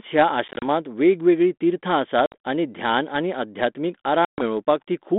ह्या आश्रमांत वेगवेगळीं तीर्थां आसात आनी ध्यान आनी अध्यात्मिक आराम मेळोवपाक ती खूब